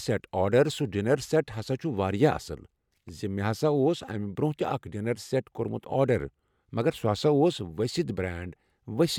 Set آڈرسُہ dinner set ہسا چھُ واریاہ اصٕل۔ زِ مےٚ ہسا اوس امہِ برونٛہہ تہِ اکھ ڈِنرسٮ۪ٹ کوٚرمُت آڈر مگر سُہ ہسا اوس ؤستھ برینٛڈ ،ؤسِتھ